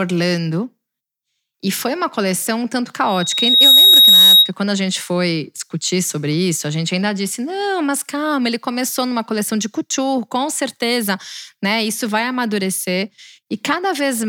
Orlando. E foi uma coleção um tanto caótica. Eu lembro que na época, quando a gente foi discutir sobre isso, a gente ainda disse: não, mas calma, ele começou numa coleção de couture, com certeza, né? Isso vai amadurecer. E cada vez